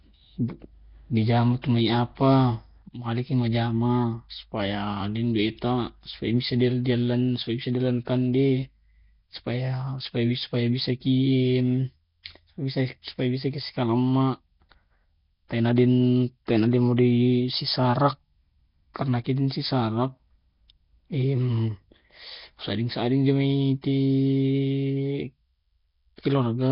bijang tumai apa, maliki majama supaya den duita supaya bisa diallian supaya bisa diallian kande supaya supaya supaya bisaki eh supaya bisaki sikalamma. Tena den tena den mudae sesarak, karena keden si sarak sadin sadin tumai te eh keluarga.